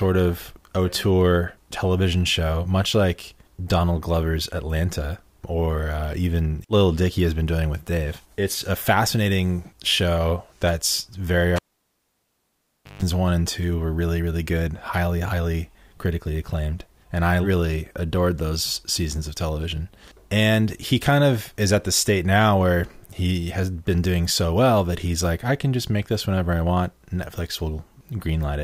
sort of auteur television show, much like Donald Glover's Atlanta or uh, even Little Dicky has been doing with Dave. It's a fascinating show that's very seasons one and two were really, really good, highly, highly critically acclaimed. And I really adored those seasons of television. And he kind of is at the state now where he has been doing so well that he's like, I can just make this whenever I want. Netflix will greenlight